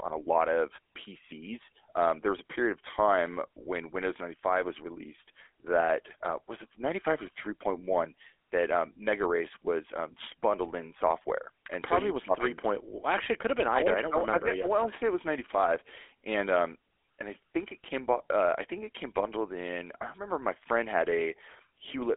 on a lot of PCs. Um, there was a period of time when Windows 95 was released that uh, was 95 or 3.1 that um, Mega Race was um, just bundled in software. And probably so was probably, 3.1. Actually, it could have been either. I, I don't remember. I, think, well, I want to say it was 95. And, um, and I think it came, bu- uh, I think it came bundled in. I remember my friend had a Hewlett